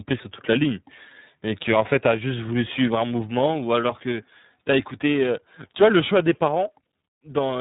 sur toute la ligne. Et que, en fait, t'as juste voulu suivre un mouvement ou alors que t'as écouté. euh, Tu vois, le choix des parents, dans